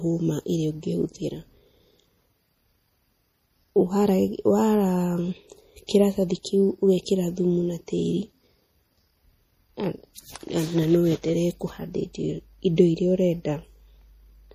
hũma ĩrĩa ũngĩhũthĩra. Ũhoro wara, kĩratathi kĩu ũgekĩra thumu na tĩri, na no wenderee kũhanda indo indo iria ũrenda.